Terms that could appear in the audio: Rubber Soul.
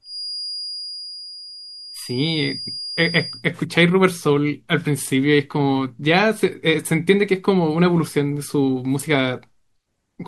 sí, e- e- escucháis Rubber Soul al principio y es como, ya se, eh, se entiende que es como una evolución de su música